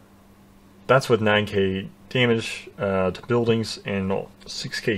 that's with 9k damage uh, to buildings and 6k